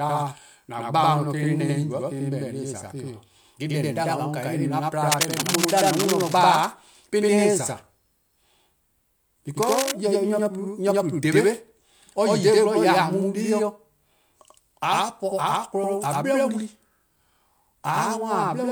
'ye-eh :za eh-: 'o. :yee' deh :on 'da 'on, eh no-a :porluh-a-dih pehn-a :on 'ye 'on dih dhele: 'on 'ye-eh :za. Because nyor-plu: :david, or 'yi dha gwlor :yee' :a mu dih+ dih, :a kpon-a 'bliwlu+, :a 'worn-or :a